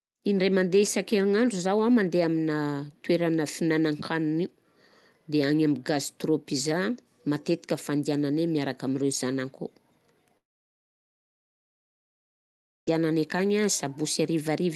Indray mandeh isan-kerignandro zaho an mande amina toeragna fihinanan-kanina io, de any amin'ny gastro pizza matetika fandehananahy miaraka amreo zanako, fandehananahy akagny an, sabosy arivariva